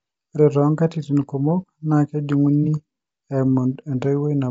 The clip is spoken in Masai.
ore too nkatitin kumok naa kejunguni eimu entoiwoi